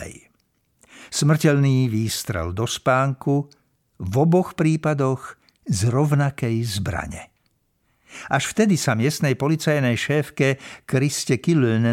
Smrteľný výstrel do spánku, v oboch prípadoch z rovnakej zbrane. Až vtedy sa miestnej policajnej šéfke Kriste